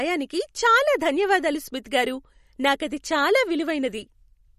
సాయానికి చాలా ధన్యవాదాలు స్మిత్ గారూ. నాకది చాలా విలువైనది!